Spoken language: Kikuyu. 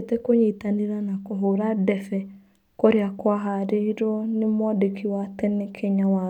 kũnyitanĩra na kũhũra ndebe kũrĩa kwaharĩirwo nĩ mwandĩki wa tene Kenya